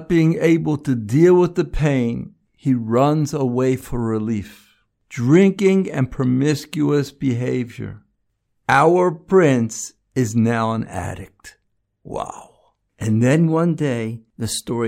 being able to deal with the pain, he runs away for relief. Drinking and promiscuous behavior. Our prince is now an addict. Wow. And then one day, the story